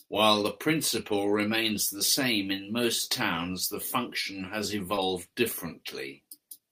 While the principle remains the same in most towns, the function has evolved differently.